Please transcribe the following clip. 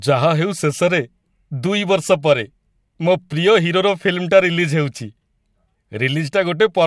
ଯାହା ହେଉ ଶେଷରେ, ଦୁଇ ବର୍ଷ ପରେ, ମୋ' ପ୍ରିୟ ହିରୋର ଫିଲ୍ମଟା ରିଲିଜ୍ ହେଉଚି, ରିଲିଜ୍‌ଟା ଗୋଟେ